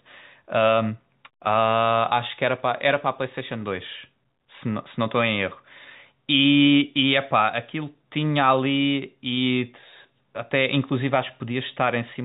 Ahm, ah, acho que era para era para a PlayStation 2, se não, se não estou em erro. E, e epá, aquilo tinha ali e t- até inclusive acho que podias estar em cima